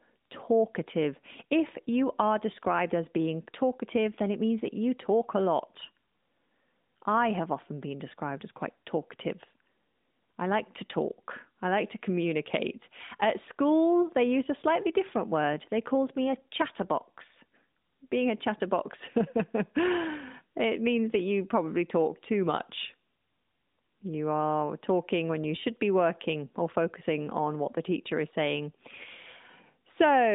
Talkative. If you are described as being talkative, then it means that you talk a lot. I have often been described as quite talkative. I like to talk. I like to communicate. At school, they used a slightly different word. They called me a chatterbox. Being a chatterbox, it means that you probably talk too much. You are talking when you should be working or focusing on what the teacher is saying. So,